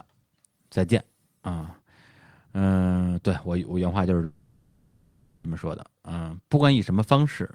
再见啊，嗯，对我我原话就是这么说的。嗯，不管以什么方式，